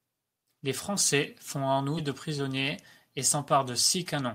Les Français font en outre de prisonniers et s'emparent de six canons.